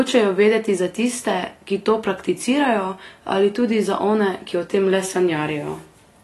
Hočejo vedeti za tiste, ki to prakticirajo, ali tudi za one, ki o tem le sanjarijo?